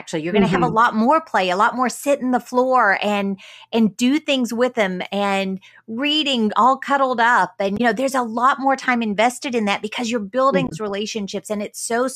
actually you're going to mm-hmm. have a mm-hmm. lot more play a lot more sit in the floor and and do things with them and reading all cuddled up and you know there's a lot more time invested in that because you're building those relationships and it's so